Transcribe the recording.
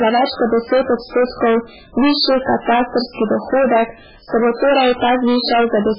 za več kot deset odstotkov višji katastrski dohodek, se bo torej ta zvišal za